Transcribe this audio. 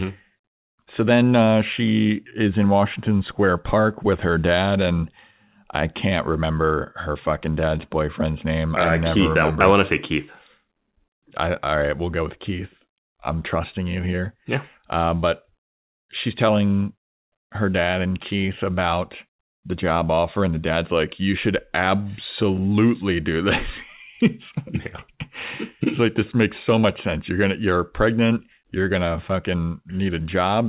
So then uh, she is in Washington Square Park with her dad and I can't remember her fucking dad's boyfriend's name. Uh, I Keith. I, I want to say Keith. I, all right, we'll go with Keith. I'm trusting you here. Yeah. Um, but she's telling her dad and Keith about the job offer, and the dad's like, "You should absolutely do this." it's, it's like this makes so much sense. You're gonna, you're pregnant. You're gonna fucking need a job.